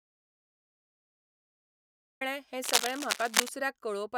मेळ्ळें हें सगळें म्हाका दुसऱ्याक कळोवपाचें